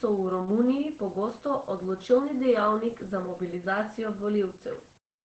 so v Romuniji pogosto odločilni dejavnik za mobilizacijo volivcev.